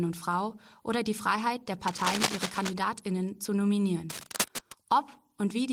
und Frau oder die Freiheit der Parteien, ihre Kandidatinnen zu nominieren. Ob und wie